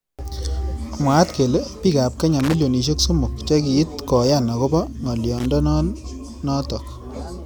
Mwaat kele bik ab kenya milionishek somok chekiit koyan akobo ngalyondon notok.